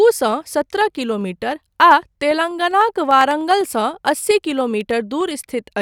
मुलुगुसँ सत्रह किलोमीटर आ तेलङ्गानाक वारङ्गलसँ अस्सी किलोमीटर दूर स्थित